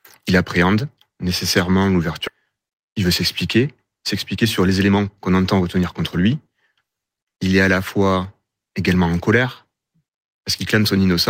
Il appréhende nécessairement l'ouverture Il veut s'expliquer, s'expliquer sur les éléments qu'on entend retenir contre lui. Il est à la fois également en colère, parce qu'il clame son